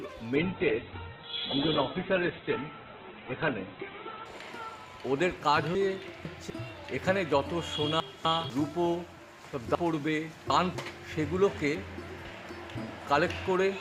মেন্টের দুজন অফিসার এসছেন এখানে ওদের কাজ হচ্ছে এখানে যত সোনা রূপো সব দান পড়বে সেগুলোকে কালেক্ট করে